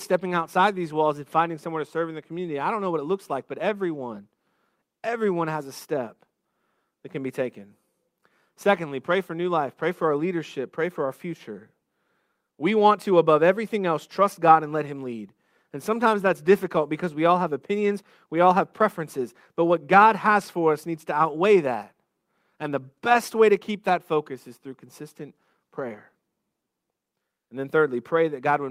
stepping outside these walls and finding somewhere to serve in the community. I don't know what it looks like, but everyone, everyone has a step that can be taken. Secondly, pray for new life, pray for our leadership, pray for our future. We want to, above everything else, trust God and let Him lead. And sometimes that's difficult because we all have opinions, we all have preferences. But what God has for us needs to outweigh that. And the best way to keep that focus is through consistent prayer. And then, thirdly, pray that God would